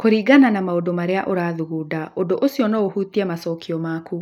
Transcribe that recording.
kũringana na maũndũ marĩa ũrathugunda, ũndũ ũcio no ũhutie macokio maku